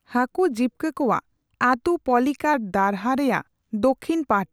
ᱦᱟᱠᱩ ᱡᱤᱵᱠᱟ ᱠᱚᱣᱟᱜ ᱟᱛᱩ ᱯᱚᱞᱤᱠᱟᱴ ᱫᱷᱟᱨᱦᱟ ᱨᱮᱭᱟᱜ ᱫᱚᱠᱷᱤᱱ ᱯᱟᱦᱴᱷᱟ